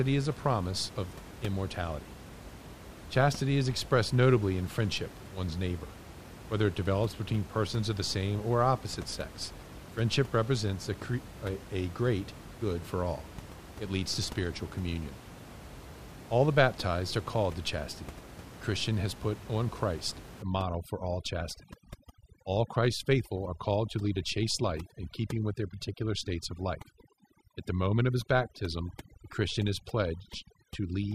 is a promise of immortality. Chastity is expressed notably in friendship with one's neighbor, whether it develops between persons of the same or opposite sex. Friendship represents a, cre- a, a great good for all. It leads to spiritual communion. All the baptized are called to chastity. The Christian has put on Christ, the model for all chastity. All Christ's faithful are called to lead a chaste life in keeping with their particular states of life. At the moment of his baptism, the Christian is pledged to lead